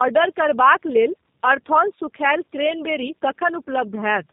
Order करबाक लेल अर्थऑन सूखायल क्रैनबेरी कखन उपलब्ध हैत।